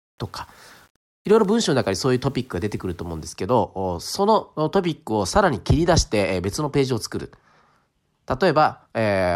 とか、いろいろ文章の中にそういうトピックが出てくると思うんですけど、そのトピックをさらに切り出して別のページを作る。例えば、え